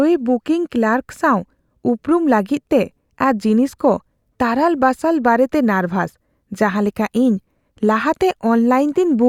booking clerk ᱥᱟᱶ ᱩᱯᱨᱩᱢ ᱞᱟᱹᱜᱤᱫᱛᱮ ᱟᱨ ᱡᱤᱱᱤᱥ ᱠᱚ ᱛᱟᱨᱟᱞ ᱵᱟᱥᱟᱞ ᱵᱟᱨᱮᱛᱮ ᱱᱟᱨᱵᱷᱟᱥ, ᱡᱟᱦᱟᱸ ᱞᱮᱠᱟ ᱤᱧ ᱞᱟᱦᱟᱛᱮ ᱚᱱᱞᱟᱭᱤᱱᱛᱮᱧ